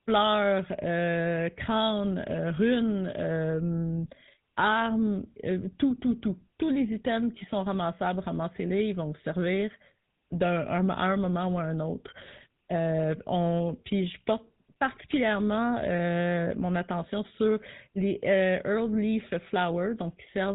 fleurs, euh, crânes, euh, runes, euh, armes, euh, tout, tout, tout. Tous les items qui sont ramassables, ramassez-les, ils vont vous servir d'un un, à un moment ou à un autre. on, puis je porte particulièrement euh, mon attention sur les euh, Earl Leaf Flower, donc qui servent